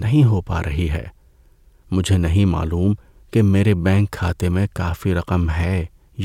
نہیں ہو پا رہی ہے۔ مجھے نہیں معلوم کہ میرے بینک کھاتے میں کافی رقم ہے